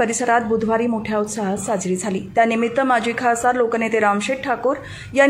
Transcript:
परिसरात बुधवारी मोठ्या उत्साहात साजरी झाली त्यानिमित्त माजी खासदार लोकनेते रामशेठ ठाकूर यांनी